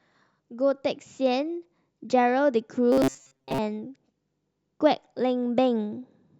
Goh Teck Sian Gerald De Cruz and Kwek Leng Beng